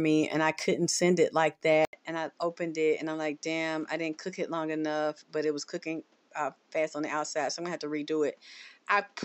me, and I couldn't send it like that. And I opened it, and I'm like, damn, I didn't cook it long enough, but it was cooking I uh, fast on the outside, so I'm gonna have to redo it. I